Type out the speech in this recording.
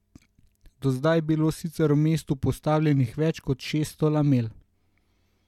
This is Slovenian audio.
Do zdaj je bilo sicer v mestu postavljenih več kot šeststo lamel.